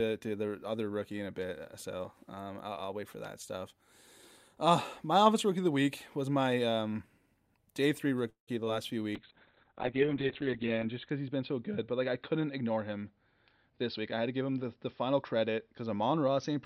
to the other rookie in a bit, so um, I'll, I'll, wait for that stuff. Uh, my office rookie of the week was my um, day three rookie the last few weeks. I gave him day three again just because he's been so good, but like I couldn't ignore him this week. I had to give him the, the final credit because Amon-Ra St.